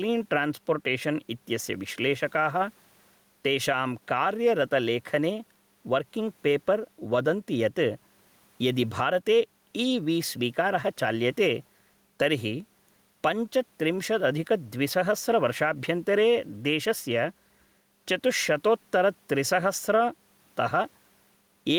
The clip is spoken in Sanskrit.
क्लीन् ट्रान्स्पोर्टेशन् इत्यस्य विश्लेषकाः, तेषां कार्यरतलेखने वर्किङ्ग् पेपर् वदन्ति यत्, यदि भारते इ.वि.स्वीकारः चाल्यते, तर्हि पञ्चत्रिंशद् अधिक द्विसहस्र वर्षाभ्यन्तरे देशस्य चतुश्शतोत्तर त्रिसहस्र तः